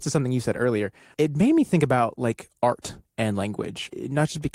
to something you said earlier. It made me think about like art and language, not just